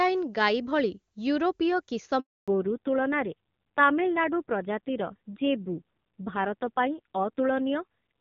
ଗାଈ ଭଳି ୟୁରୋପୀୟ କିସମ ଗୋରୁ ତୁଳନାରେ ତାମିଲନାଡ଼ୁପ୍ରଜାତିର, ଜେବୁ ଭାରତ ପାଇଁ ଅତୁଳନୀୟ